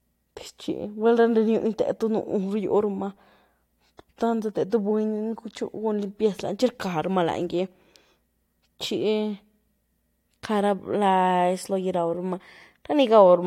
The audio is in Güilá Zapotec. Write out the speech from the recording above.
techi, bal lanyí nyúh té tu nú ryúramaa, tanzá té tú buny gúchu limpiez lán chi rcaramaa lanyí gí chi rcara bláhzy logí rauramaa, ra ni gaumaa